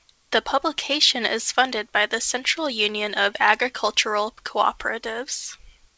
The publication is funded by the Central Union of Agricultural Cooperatives.